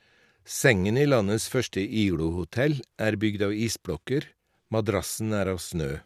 Sengen i landets første igloo-hotell er bygd av isblokker, madrassen er av snø.